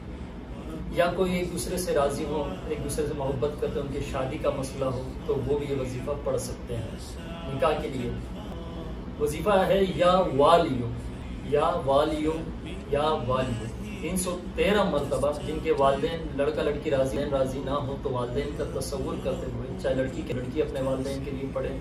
लिए या कोई एक दूसरे से राज़ी हो एक दूसरे से मोहब्बत करते हो उनकी शादी का मसला हो तो वो भी ये वजीफ़ा पढ़ सकते हैं निकाह के लिए वजीफ़ा है या वालियो या वालियो या वालियो तीन सौ तेरह मरतबा जिनके वालदे लड़का लड़की राजी राजी ना हो तो वालदे का तस्वुर करते हुए चाहे लड़की लड़की अपने वालदे के लिए पढ़े